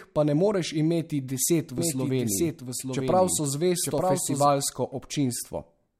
pa ne moreš imeti deset v Sloveniji, čeprav so zvesto festivalsko občinstvo.